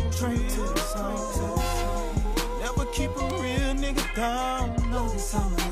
straight to the sun. Never keep a real nigga down. Notice I'm